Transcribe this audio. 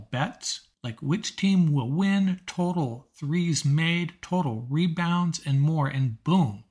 bets like which team will win, total threes made, total rebounds, and more. And boom,